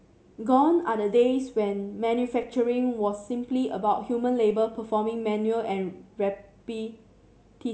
gone are the days when manufacturing was simply about human labour performing menial and repetitive